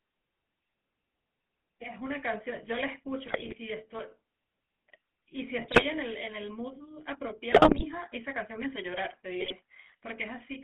Es una canción, yo la escucho y si estoy, Y si estoy en el, en el mood apropiado, mija, esa canción me hace llorar, te diré. Porque es así